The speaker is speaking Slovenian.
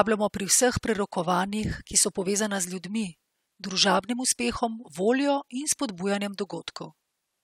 uporabljamo pri vseh prerokovanjih, ki so povezana z ljudmi, družabnim uspehom, voljo in spodbujanjem dogodkov.